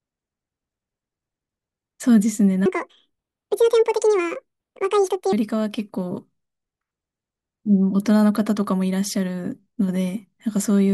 そうですね。なんか、うちの店舗的には、若い人っていうよりかは結構、うん、大人の方とかもいらっしゃるので、なんかそうい